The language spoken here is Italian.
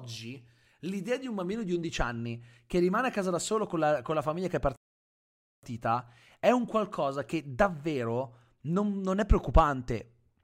oggi... L'idea di un bambino di 11 anni che rimane a casa da solo con la, con la famiglia che è partita è un qualcosa che davvero non, non è preoccupante.